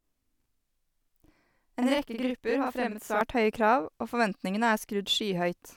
En rekke grupper har fremmet svært høye krav, og forventningene er skrudd skyhøyt.